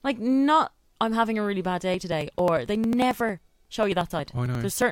Like, not I'm having a really bad day today, or they never show you that side. Oh, I know. There's certain